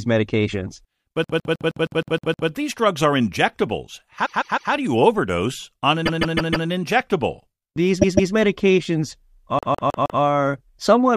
medications. But these drugs are injectables. How do you overdose on an injectable? These medications are somewhat